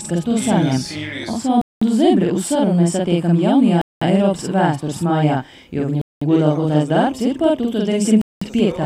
kas to saņem. Osvaldu Zebri uz sarunu mēs satiekam jaunajā Eiropas vēstures mājā, jo viņa godalgotais darbs ir par 1905.